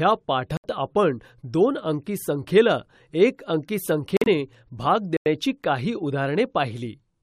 ह्या पाठात आपण दोन अंकी संख्येला एक अंकी संख्येने भाग देण्याची काही उदाहरणे पाहिली.